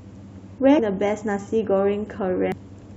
where the best Nasi Goreng Kerang